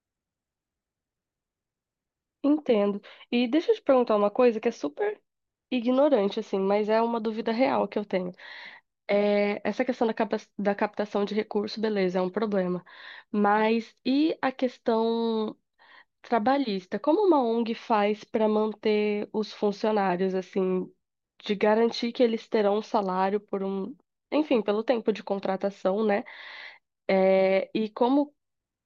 entendo. E deixa eu te perguntar uma coisa que é super ignorante, assim, mas é uma dúvida real que eu tenho. É, essa questão da, capa- da captação de recurso, beleza, é um problema. Mas e a questão. trabalhista, como uma ONG faz para manter os funcionários, assim, de garantir que eles terão um salário por um, enfim, pelo tempo de contratação, né? É, e como